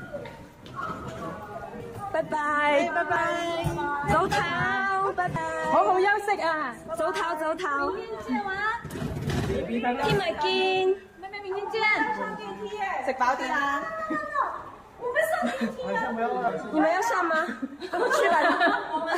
拜拜，拜拜，早唞，拜拜，好好休息啊，早唞，早唞。明天见哇，明见。明天见。明天见。明天见。明天见。明天见。明天见。明天见。们天见。明天见。明天